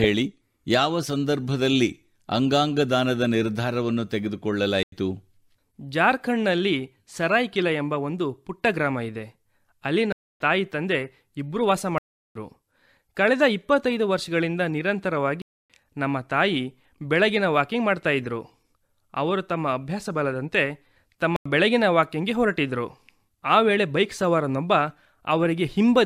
ಹೇಳಿ ಯಾವ ಸಂದರ್ಭದಲ್ಲಿ ಅಂಗಾಂಗ ದಾನದ ನಿರ್ಧಾರವನ್ನು ತೆಗೆದುಕೊಳ್ಳಲಾಯಿತು ಜಾರ್ಖಂಡ್ನಲ್ಲಿ ಸರಾಯ್ಕಿಲಾ ಎಂಬ ಒಂದು ಪುಟ್ಟ ಗ್ರಾಮ ಇದೆ ಅಲ್ಲಿ ತಾಯಿ ತಂದೆ ಇಬ್ಬರು ವಾಸ ಇದ್ರು ಕಳೆದ ಇಪ್ಪತ್ತೈದು ವರ್ಷಗಳಿಂದ ನಿರಂತರವಾಗಿ ನಮ್ಮ ತಾಯಿ ಬೆಳಗಿನ ವಾಕಿಂಗ್ ಮಾಡ್ತಾ ಇದ್ರು ಅವರು ತಮ್ಮ ಅಭ್ಯಾಸ ಬಲದಂತೆ ತಮ್ಮ ಬೆಳಗಿನ ವಾಕಿಂಗ್ಗೆ ಹೊರಟಿದ್ರು ಆ ವೇಳೆ ಬೈಕ್ ಸವಾರನೊಬ್ಬ ಅವರಿಗೆ ಹಿಂಬದಿಯಿಂದ